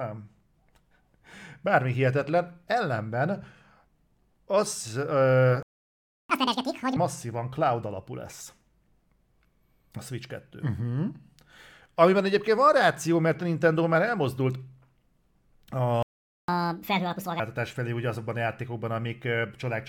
Nem. Bármi hihetetlen. Ellenben az, ö, azt rebesgetik, hogy masszívan cloud alapú lesz a Switch 2. Uh-huh. Mhm. Amiben egyébként van ráció, mert a Nintendo már elmozdult a felhő alapú szolgáltatás felé, ugye azokban a játékokban, amik csodák